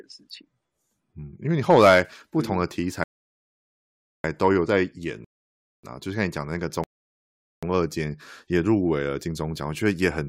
事情。嗯，因为你后来不同的题材都有在演啊，就像你讲的那个《中二间》也入围了金钟奖，我觉得也很